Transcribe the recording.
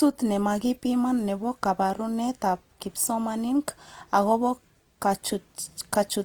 nemakipiman nebo kabarunetab kipsomanink akobo